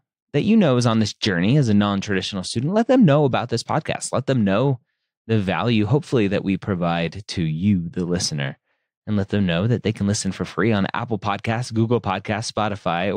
that you know is on this journey as a non traditional student. Let them know about this podcast. Let them know the value, hopefully, that we provide to you, the listener and let them know that they can listen for free on Apple Podcasts, Google Podcasts, Spotify,